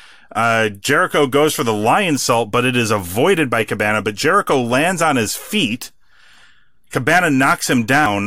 Uh, Jericho goes for the Lionsault, but it is avoided by Cabana. But Jericho lands on his feet. Cabana knocks him down,